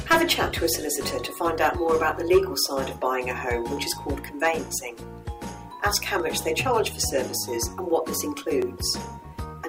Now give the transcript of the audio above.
Have a chat to a solicitor to find out more about the legal side of buying a home, which is called conveyancing. Ask how much they charge for services and what this includes.